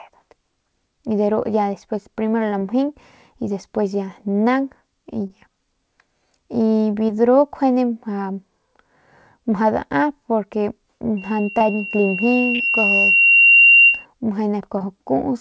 pejebat y deru ya despues primero lamjing y ya despues ya naung y biu dru njuande mjau daap porque njuande mjau ntañ lamjing meje kuaju kuusgan